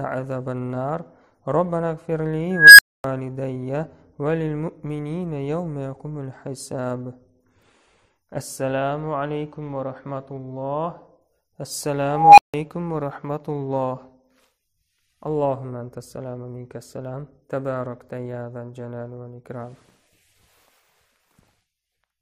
عذاب النار ربنا اغفر لي ولوالدي وللمؤمنين يوم يقوم الحساب السلام عليكم ورحمة الله السلام عليكم ورحمة الله اللهم أنت السلام ومنك السلام табарак يا ذا الجلال والإكرام